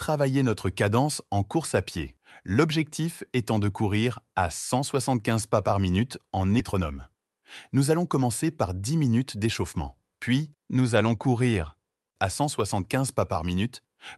travailler notre cadence en course à pied, l'objectif étant de courir à 175 pas par minute en métronome. Nous allons commencer par 10 minutes d'échauffement, puis nous allons courir à 175 pas par minute